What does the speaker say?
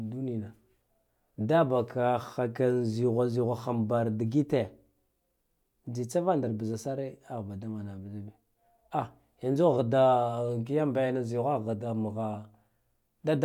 dunina da baka haka zigha zighwa k bar digit dita van ndar biza sar ah ba da manaha biza biya a yanzu ghida kiyam be na zighwa ghida da